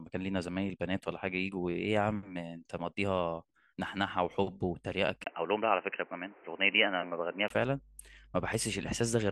كان لينا زمايل بنات ولا حاجه يجوا ايه يا عم انت مقضيها نحنحه وحب وتريقه ك- اقول لهم لا على فكره كمان الاغنيه دي انا لما بغنيها فعلا ما بحسش الاحساس ده غير